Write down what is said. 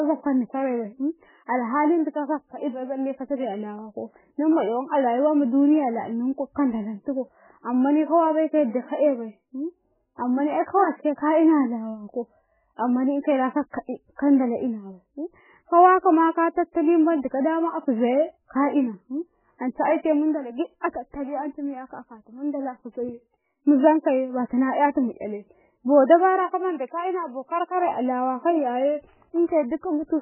zabkani kare bai alhalin dika ka ka'ibai balle ka zabe a lawakau memma 'yawan a rayuwa ma duniya lain in kuɗkan ndalantiko ammani kawabai ka yadda ka ebai ammani ka wasinkaye ka inaa lawako, ammani inkaye da ka ka e kanala ina bai kawa kama tattalimmandi kada ma a fuzaye ka ina anca aite mundala giɗ a tatali anca mu'yaka akata munidala a fuzaye mu zankaye bata na'yatum 'yale bo dabara kamanda ka ina bo kare -kare a lawakai yaye inkaye duk ka gutu